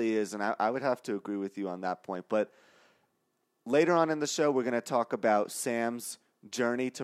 is, and I, I would have to agree with you on that point. But later on in the show, we're going to talk about Sam's journey to